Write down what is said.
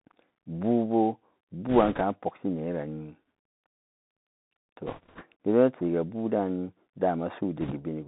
bu'u bo bu'anka pokshi nerani to nedon'atega bu'u dani doma su'u diggi bini